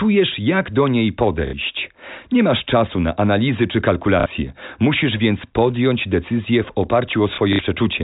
czujesz, jak do niej podejść. Nie masz czasu na analizy czy kalkulacje, musisz więc podjąć decyzję w oparciu o swoje przeczucie.